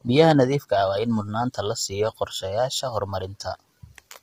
Biyaha nadiifka ah waa in mudnaanta la siiyo qorshayaasha horumarinta.